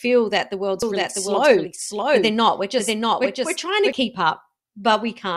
feel that the world's really slow but they're not we're just we're, we're trying to keep up but we can't